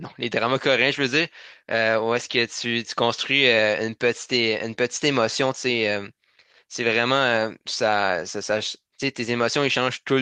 non, les dramas coréens, je veux dire, euh, où est-ce que tu, tu construis euh, une petite, é- une petite émotion, tu sais, euh, c'est vraiment, euh, ça, ça, ça- tu sais, tes émotions, ils changent tout